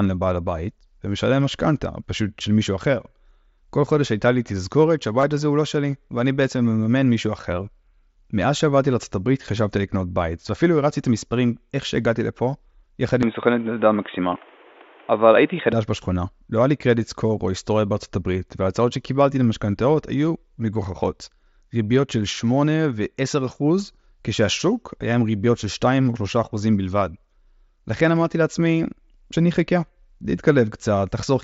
לבעל הבית, ומשלם משכנתה, פשוט של מישהו אחר. כל חודש הייתה לי תזכורת שהבית הזה הוא לא שלי, ואני בעצם מממן מישהו אחר. מאז שעברתי לארה"ב חשבתי לקנות בית, ואפילו הרצתי את המספרים איך שהגעתי לפה, יחד עם סוכנת נדדה מקסימה. אבל הייתי חדש בשכונה, לא היה לי קרדיט סקור או היסטוריה בארצות הברית, וההצעות שקיבלתי למשכנתאות היו מגוחכות. ריביות של 8 ו-10 אחוז, כשהשוק היה עם ריביות של 2 או 3 אחוזים בלבד. לכן אמרתי לעצמי שאני אחכה, להתקלב קצת, תחסוך